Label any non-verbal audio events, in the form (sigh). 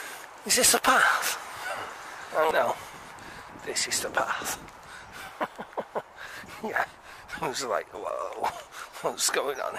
Is this the path? Oh no, this is the path. (laughs) yeah, I was like, whoa, what's going on